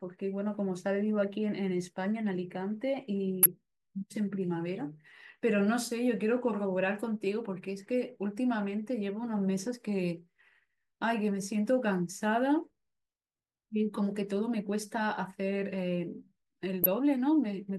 porque bueno, como sabe, vivo aquí en, en España, en Alicante, y es en primavera, pero no sé, yo quiero corroborar contigo porque es que últimamente llevo unos meses que, ay, que me siento cansada y como que todo me cuesta hacer eh, el doble, ¿no? Me, me